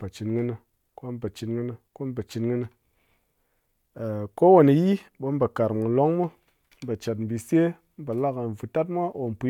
po chin kini, ko mu po chin kini, ko mu po chin kini, ko wane yi ɓe mu po grang kɨ long mwa, mun po chat mbise, mu po la kɨ vitat mwa ko pwi